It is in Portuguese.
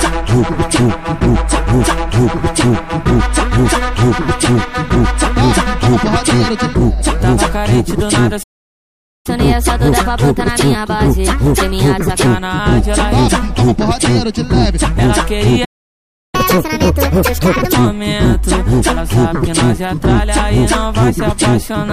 Tava carente do nada, acionei essa dor pra botar na minha base Sem minha sacanagem, ela Ela queria relacionamento Os caras do momento Ela sabe que nós é tralha e não vai se apaixonar